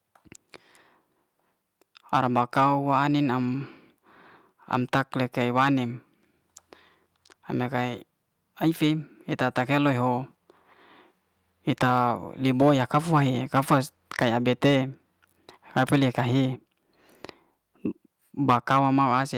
Ar'bakau wa ai'nin am am tek le ay'wanem, ama ka ai'fe eta ta kele'ho ita le'boya kaf'wahe kaya be te re'fe le ka'hi ba'kawa mau asi